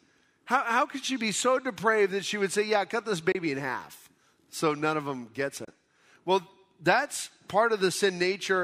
How, how could she be so depraved that she would say, Yeah, cut this baby in half so none of them gets it? Well, that's part of the sin nature